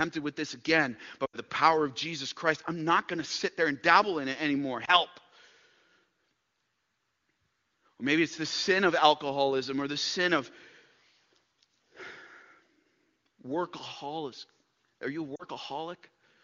tempted with this again, but the power of Jesus Christ, I'm not going to sit there and dabble in it anymore. Help. Or maybe it's the sin of alcoholism or the sin of workaholics. Are you a workaholic?